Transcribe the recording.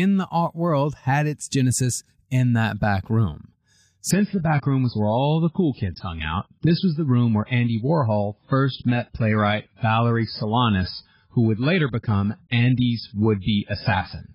in the art world had its genesis in that back room. Since the back room was where all the cool kids hung out, this was the room where Andy Warhol first met playwright Valerie Solanas, who would later become Andy's would be assassin.